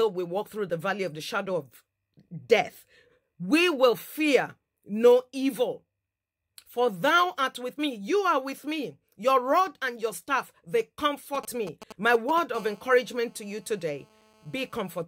we walk through the valley of the shadow of death, we will fear no evil. For thou art with me, you are with me. Your rod and your staff, they comfort me. My word of encouragement to you today be comforted.